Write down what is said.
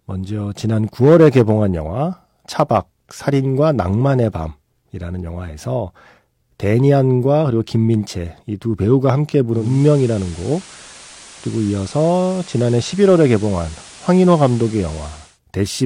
먼저 지난 9월에 개봉한 영화 차박 살인과 낭만의 밤이라는 영화에서 데니안과 그리고 김민채 이 두 배우가 함께 부른 운명이라는 곡 그리고 이어서 지난해 11월에 개봉한 황인호 감독의 영화